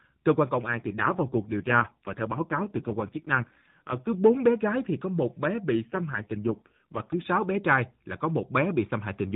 Cơ quan công an thì đã vào cuộc điều tra và theo báo cáo từ cơ quan chức năng, ờ, cứ bốn bé gái thì có một bé bị xâm hại tình dục và cứ sáu bé trai là có một bé bị xâm hại tình